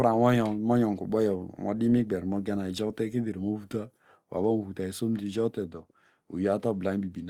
Ovramoyo monyonkwo uboyo modimigber mogena ijowtekeder movuta woabokunumovuta uyawtedo uyawte oblanyubibi